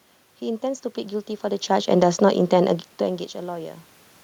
he intends to plead guilty for the charge and does not intend A to engage A lawyer